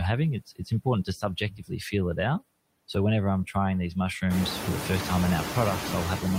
having, it's it's important to subjectively feel it out. So whenever I'm trying these mushrooms for the first time in our products, I'll have them on